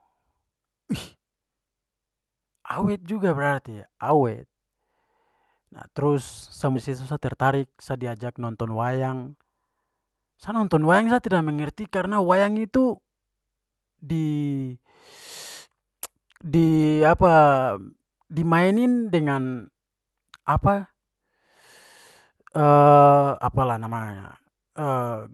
"Wih, awet juga berarti ya." "Awet." Terus sa dari situ sa tertarik. Saya diajak nonton wayang. Sa nonton wayang sa tidak mengerti karena wayang itu di di dimaenin dengan apalah namanya